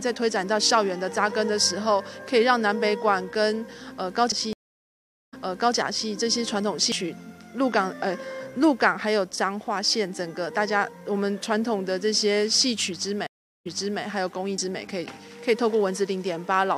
在推展到校园的扎根的时候，可以让南北管跟呃高甲戏这些传统戏曲入港呃。鹿港还有彰化县，整个大家我们传统的这些戏曲之美，还有工艺之美，可以可以透过文字零点八，老